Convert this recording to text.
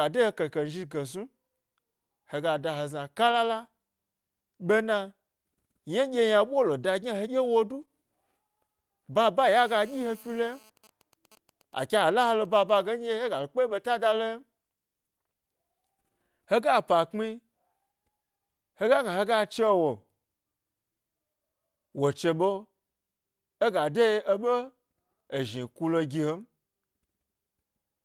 ga de he ƙheƙhenjikhe snu m hega da hezna kalala ɓena, yna nɗye yna ɓolo da gyna heɗye wo du baba yi'o aga ɗyi he fi lo ynam ake a la he lo baba ge nɗye hega lo kpė ɓeta da lom yna n, hega epa kpmi, hega gna hega chewo, woche ɓe ega dayi eɓe ezhnikulo gi hen,